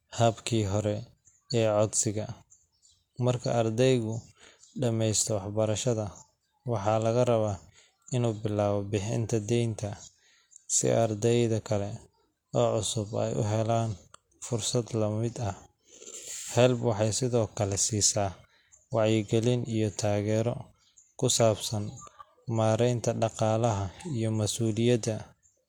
habkii hore ee codsiga. Marka ardaygu dhammeeyo waxbarashada, waxaa laga rabaa inuu bilaabo bixinta deynta si ardayda kale oo cusub ay u helaan fursad la mid ah. HELB waxay sidoo kale siisaa wacyigelin iyo taageero ku saabsan maaraynta dhaqaalaha iyo mas’uuliyadda